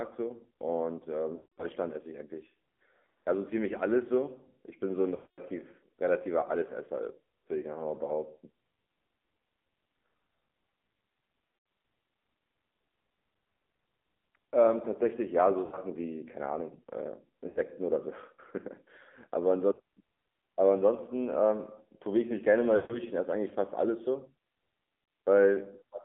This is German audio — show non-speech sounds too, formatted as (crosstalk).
so. Und ähm, Deutschland esse ich eigentlich, also ziemlich alles so. Ich bin so ein relativ, relativer Allesesser, würde ich einfach mal behaupten. Ähm, tatsächlich, ja, so Sachen wie, keine Ahnung, äh, Insekten oder so. (laughs) Aber ansonsten, aber ansonsten ähm, probiere ich mich gerne mal durch und esse eigentlich fast alles so, weil